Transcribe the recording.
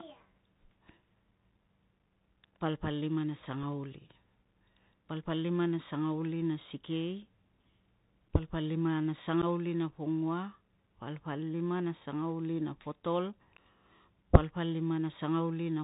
palpalima na sangauli. Palpalima na sangauli na sikei, palpalima na sangauli na pongua, palpalima na sangauli na potol, palpalima na sangauli na